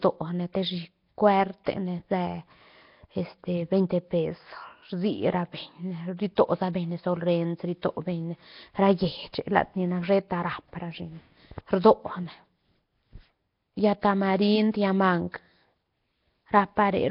rdone te shic cuertene see este veinte pes rsi ra beñne ri to sa beñne sol reens ri to beñne ra lleiche lat ni nac sheta rap ra shine rdone llaä tamarind llaä mang ra pa re